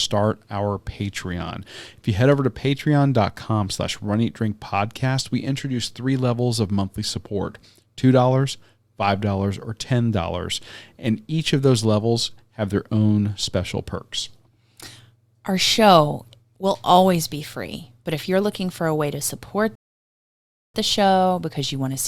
start our Patreon. If you head over to patreon.com slash run eat drink podcast, we introduce three levels of monthly support. $2, $5 or $10. And each of those levels have their own special perks. Our show will always be free, but if you're looking for a way to support the show because you want to see